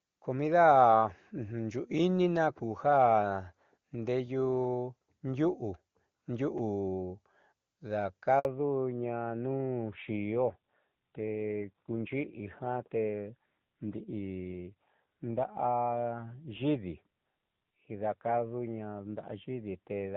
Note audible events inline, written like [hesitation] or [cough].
Comida [hesitation] yuui'inina kuja ndeeyu ndiuu ndiu'u daakaduña nuun xi'io tekuunxi'i jate ndiinda'a yiidi daakaduña nda'a yiidi te